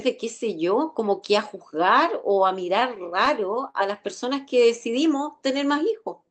de qué sé yo, como que a juzgar o a mirar raro a las personas que decidimos tener más hijos,